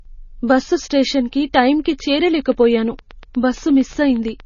Bus స్టేషన్కి టైంకి చేరలేక పోయాను, బస్సు మిస్ అయింది.